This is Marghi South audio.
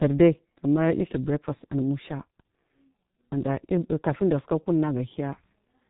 thir daiy gamai la iaw thir breakfast anu musha mada irda kafin jasuka kunna nag u haiy